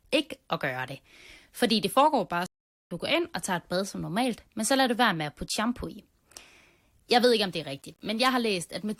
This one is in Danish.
ikke at gøre det. Fordi det foregår bare du går ind og tager et bad som normalt, men så lader du være med at putte shampoo i. Jeg ved ikke, om det er rigtigt, men jeg har læst, at med